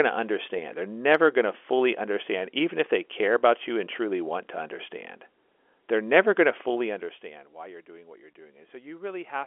to understand. They're never going to fully understand, even if they care about you and truly want to understand they're never going to fully understand why you're doing what you're doing. And so you really have